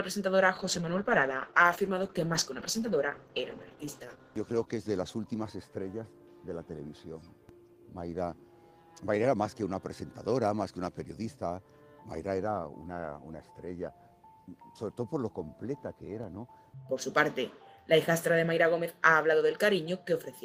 presentadora José Manuel Parada ha afirmado que más que una presentadora, era un artista. Yo creo que es de las últimas estrellas de la televisión. Mayra, era más que una presentadora, más que una periodista. Mayra era una, una estrella, sobre todo por lo completa que era, ¿no? Por su parte, la hijastra de Mayra Gómez ha hablado del cariño que ofrecía